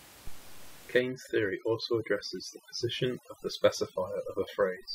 Kayne's theory also addresses the position of the specifier of a phrase.